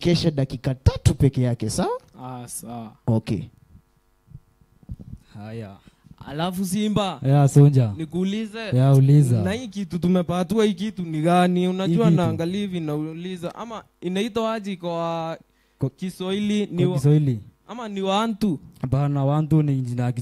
dakika tatu peke yake, sawa? Ah, sawa. Okay. Haya alafu simba yeah, sonja nikuulize yeah, uliza na hii kitu tumepatua hii kitu ni gani unajua naangalia hivi nauliza ama inaitwa aji kwa kiswahili ni kiswahili ama ni wantu? bana wantu ni jina ya